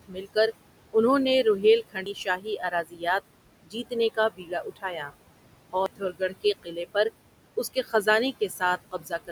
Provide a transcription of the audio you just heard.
مل کر، انہوں نے روہیل کھنڈ کی شاہی اراضیات جیتنے کا بیڑا اٹھایا اور پتھر گڑھ کے قلعے پر اس کے خزانے کے ساتھ قبضہ